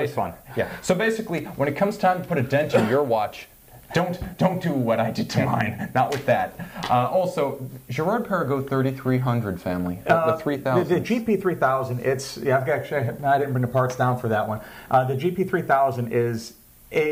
was fun. Yeah. So basically, when it comes time to put a dent in your watch, don't don't do what I did to mine. Not with that. Uh, also, Girard-Perregaux 3300 family, uh, the 3000. The, the, GP 3000. It's yeah. I've got, actually I didn't bring the parts down for that one. Uh, the GP 3000 is